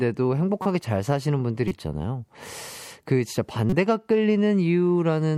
행복하게 잘 사시는 분들 이 있잖아요. 그 진짜 반대가 끌리는 이유라는